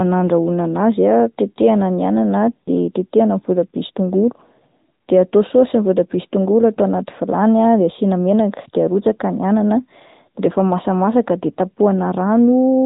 nandrahoana an'azy ah tetehina ny anana de tetehina ny voatabia sy tongolo, de atao sôsy ny voatabia sy tongolo atao anaty vilany ah de asiana menaka dia arotsaka ny anana de rahefa masamasaka de tapohana rano